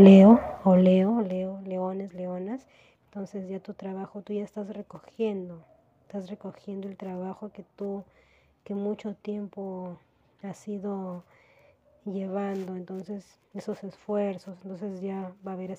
Leo, o Leo, Leo, leones, leonas, entonces ya tu trabajo, tú ya estás recogiendo, estás recogiendo el trabajo que tú, que mucho tiempo has ido llevando, entonces esos esfuerzos, entonces ya va a haber